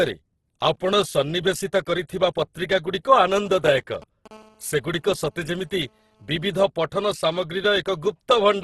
ଆପଣ ସନ୍ନିବେଶିତ କରିଥିବା ପତ୍ରିକାଗୁଡ଼ିକ ଆନନ୍ଦଦାୟକ। ସେଗୁଡ଼ିକ ସତେ ଯେମିତି ବିବିଧ ପଠନ ସାମଗ୍ରୀର ଏକ ଗୁପ୍ତ